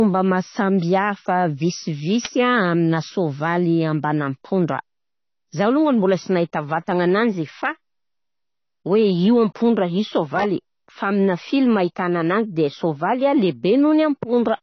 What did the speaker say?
Fomba maro sambihafa visivisy an amina sôvaly amban'ampondra: zaho alongany sy mbola nahita vatagnananjy fa hoe io ampondra io sôvaly fa amina film ahitana ananjy de sôvaly an lehibe nohon'ny ampondra